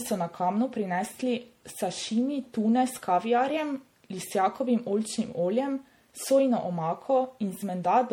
so na kamnu prinesli sašimi tune s kaviarjem, Lisjakovim oljčnim oljem, sojino omako in z menda